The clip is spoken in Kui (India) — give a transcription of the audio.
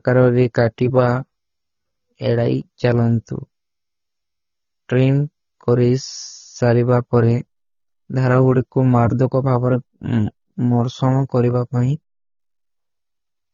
ଏକର ହା ଏକହାତୀ ହା ଏଦୈ ଚଲଂତୁ ଟ୍ରିମ। କୃଷା ମେଂ ଧର୍ମକୁ ଡୁ ମାର ମୋର୍ସୋ କ୍ରୁବା ପାଈ।